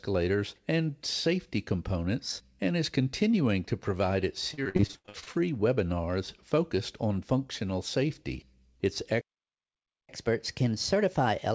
escalators, and safety components, and is continuing to provide its series of free webinars focused on functional safety. Its experts can certify elevators